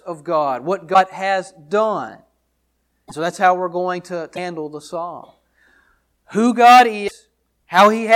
of God, what God has done. And so that's how we're going to, to handle the psalm. Who God is, how he